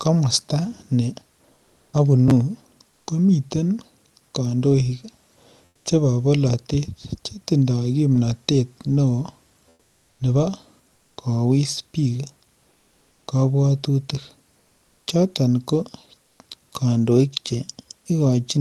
komosto ne obunu komiten kondoik chebo bolotet chetindo kimnotet neo chebo kowis bik ii kobwotutik choton kokondoik che ikochin